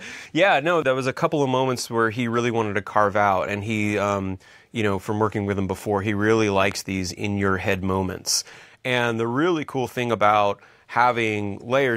yeah, no, there was a couple of moments where he really wanted to carve out. And he, um, you know, from working with him before, he really likes these in your head moments. And the really cool thing about having layers